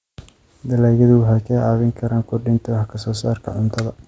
Dalagyadu waxay kaa caawin karaan kordhinta wax soo saarka cuntada.